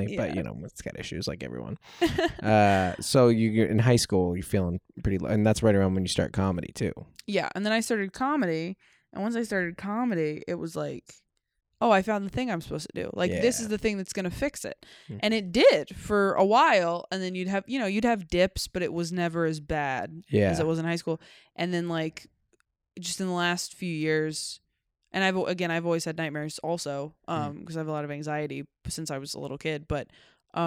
yeah. but you know, it's got issues like everyone. uh, so you in high school, you're feeling pretty, low, and that's right around when you start comedy too. Yeah, and then I started comedy, and once I started comedy, it was like oh, I found the thing I'm supposed to do. Like yeah. this is the thing that's going to fix it. Mm. And it did for a while and then you'd have, you know, you'd have dips, but it was never as bad yeah. as it was in high school. And then like just in the last few years and I've again I've always had nightmares also hmm. um because mm. I have a lot of anxiety since I was a little kid, but